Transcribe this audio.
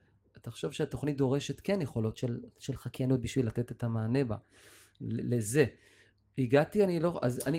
תחשוב שהתוכנית דורשת כן יכולות של, של חקיינות בשביל לתת את המענה בה, לזה. הגעתי, אני לא, אז אני...